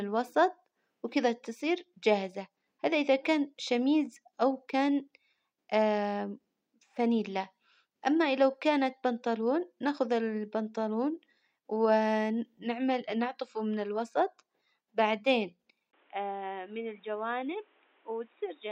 الوسط، وكذا تصير جاهزة، هذا إذا كان شميز أو كان فانيلة، أما لو كانت بنطلون نأخذ البنطلون ونعمل نعطفه من الوسط، بعدين من الجوانب وتصير جاهز.